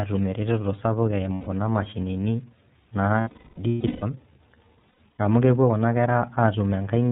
aatum eretoto sapuk eimu kuna mashinini naa e digital amu kepuo kuna kera atum enkae